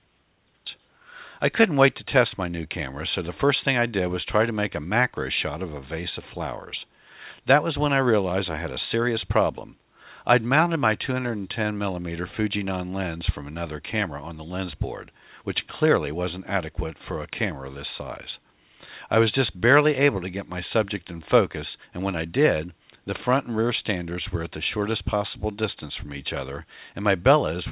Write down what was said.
I couldn't wait to test my new camera, so the first thing I did was try to make a macro shot of a vase of flowers. That was when I realized I had a serious problem. I'd mounted my 210mm Fujinon lens from another camera on the lens board, which clearly wasn't adequate for a camera this size. I was just barely able to get my subject in focus, and when I did, the front and rear standers were at the shortest possible distance from each other, and my bellows